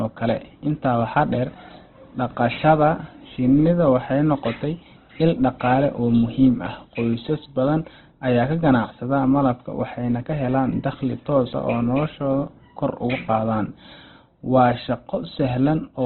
oo kale. Intaa waxaa dheer, dhaqashada shinnida waxay noqotay il dhaqaale oo muhiim ah. Qoysas badan ayaa ka ganacsada malabka, waxayna ka helaan dakhli toos ah oo noloshooda kor u qaada. Waa shaqo sahlan oo